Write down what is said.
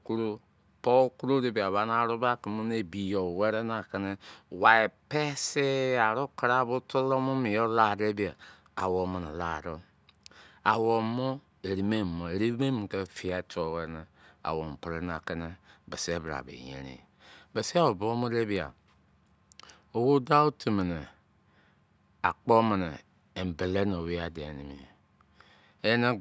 koro po koro di ba o ba na aro ba ene ebi yo were na kene wi pese aro kara bo tolo mo miyo la de be awomo mene lade. Awo no ere mu mo ke fiai tuwu were am awo pre na kene mise bra ke yerin mise ye bo deba owo dau otu ne akpo me ne embele ke woye de emi ene